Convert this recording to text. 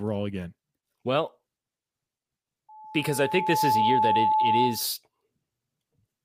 overall again? Well, because I think this is a year that it, it is